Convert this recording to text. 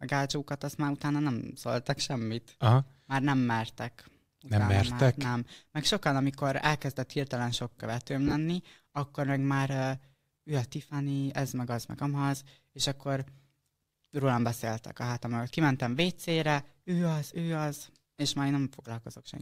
a gácsókat, azt már utána nem szóltak semmit. Aha. Már nem mertek. Utána nem mertek? Már nem. Meg sokan, amikor elkezdett hirtelen sok követőm lenni, akkor meg már ő a Tiffany, ez meg az, meg amaz, és akkor rólam beszéltek a hátam mögött. Kimentem WC-re, ő az, ő az, és már én nem foglalkozok